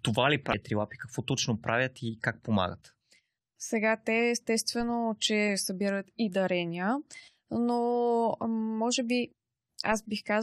това ли четири лапи? Какво точно правят и как помагат? Сега те естествено, че събират и дарения, но може би аз бих казала,